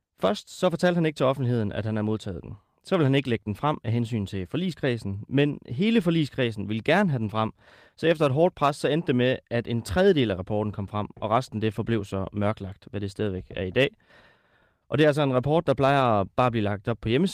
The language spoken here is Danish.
Først så fortalte han ikke til offentligheden, at han har modtaget den. Så vil han ikke lægge den frem af hensyn til forliskredsen, men hele forliskredsen ville gerne have den frem. Så efter et hårdt pres, så endte det med, at en tredjedel af rapporten kom frem, og resten det forblev så mørklagt, hvad det stadigvæk er i dag. Og det er altså en rapport, der plejer bare at blive lagt op på